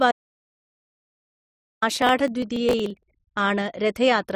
ആഷാഢദ്വിതിയയില്‍ ആണ് രഥയാത്ര